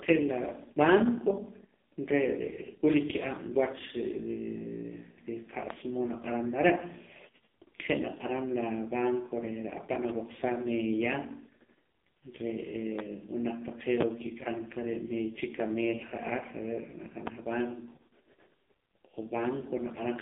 taqee' la banco re' ree' wula ke'ab' wach ree' reeh qa'sa moo naq'aram are' je' naq'aram la banco reh re' ahpa' nawoqsaam meeya re'ee winaq taqee' oo kik'amqa re' meeya chikameel ja'ar re' janaj banco o banco naq'aram